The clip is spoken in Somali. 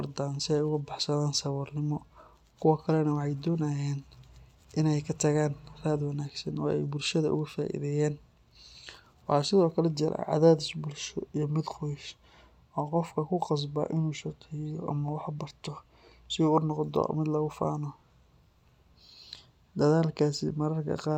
ordaan si ay uga baxsadaan saboolnimo, kuwo kalena waxay doonayaan in ay ka tagaan raad wanaagsan oo ay bulshada uga faa’iideeyaan. Waxaa sidoo kale jira cadaadis bulsho iyo mid qoys oo qofka ku khasba inuu shaqeeyo ama wax barto si uu u noqdo mid lagu faano. Dadaalkaasi mararka qaar